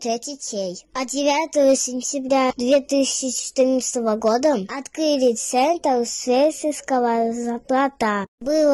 для детей. А 9 сентября 2014 года открыли центр Свейсовского заплата. Был